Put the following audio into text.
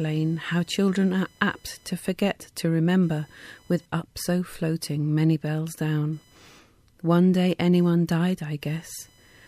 how children are apt to forget to remember with up so floating many bells down. One day anyone died, I guess,